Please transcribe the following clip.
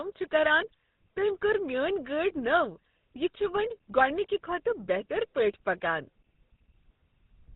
چھ کران، تٔمۍ کٔر میٲنۍ گٲڑۍ نٔو، یہ چھےٚ وۄنۍ گۄڑنکہ کھۄتہٕ بہترپٲٹھۍ پکان۔